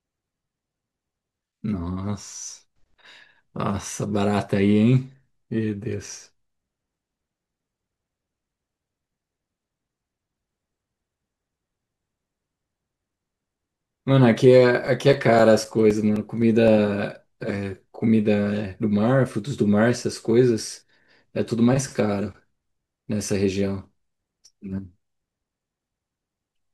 Nossa, nossa, barata aí, hein? Meu Deus. Mano, aqui é, aqui é cara as coisas, mano. Comida, é, comida é, do mar, frutos do mar, essas coisas, é tudo mais caro nessa região, né?